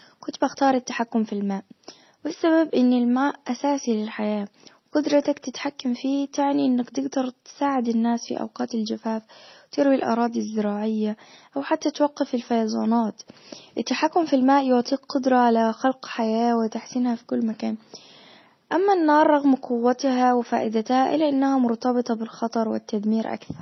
كنت بختار التحكم في الماء والسبب ان الماء اساسي للحياة قدرتك تتحكم فيه تعني انك تجدر تساعد الناس في اوقات الجفاف تروي الاراضي الزراعية او حتى توقف الفيظانات التحكم في الماء قدرة على خلق حياة وتحسينها في كل مكان اما النار رغم قوتها وفائدتها الا انها مرتبطة بالخطر والتدمير اكثر.